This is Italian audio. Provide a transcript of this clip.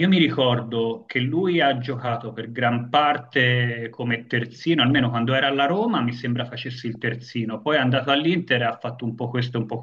io mi ricordo che lui ha giocato per gran parte come terzino, almeno quando era alla Roma, mi sembra facesse il terzino. Poi è andato all'Inter e ha fatto un po' questo e un po'